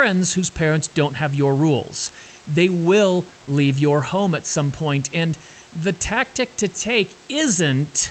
friends whose parents don't have your rules. They will leave your home at some point. And the tactic to take isn't